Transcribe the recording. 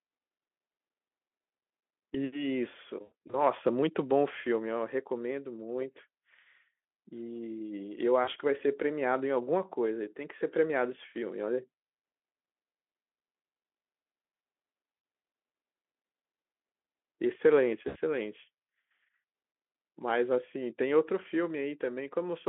Isso. Nossa, muito bom o filme, eu recomendo muito. E eu acho que vai ser premiado em alguma coisa. Tem que ser premiado esse filme, olha. Excelente, excelente. Mas assim, tem outro filme aí também, como eu sou